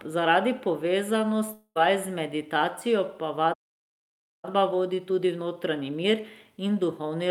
Zaradi povezanosti vaj z meditacijo pa vadba vodi tudi v notranji mir in duhovni